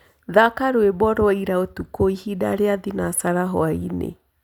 thaka rwĩmbo rwaĩraũtũkũĩhĩnda rĩa thĩnacara hwaĩnĩ